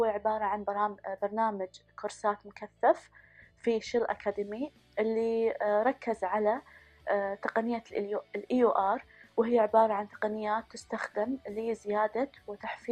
عبارة عن برام... برنامج كورسات مكثف في شل أكاديمي اللي آه، ركز على آه، تقنية ال EOR e وهي عبارة عن تقنيات تستخدم لزيادة وتحفيز